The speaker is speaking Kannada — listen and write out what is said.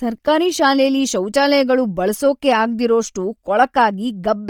ಸರ್ಕಾರಿ ಶಾಲೆಲಿ ಶೌಚಾಲಯಗಳು ಬಳ್ಸೋಕೇ ಆಗ್ದಿರೋಷ್ಟು ಕೊಳಕಾಗಿ,